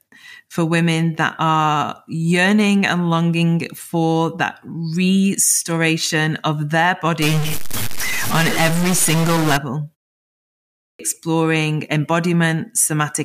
for women that are yearning and longing for that restoration of their body on every single level. exploring embodiment, somatic